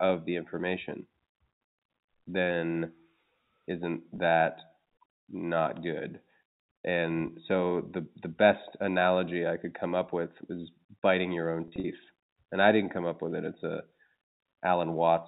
of the information then isn't that not good and so the the best analogy i could come up with was biting your own teeth and i didn't come up with it it's a alan watts